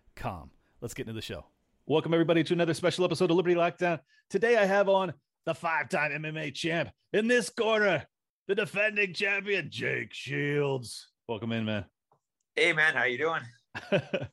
Let's get into the show. Welcome, everybody, to another special episode of Liberty Lockdown. Today, I have on the five time MMA champ in this corner, the defending champion, Jake Shields. Welcome in, man. Hey, man. How you doing?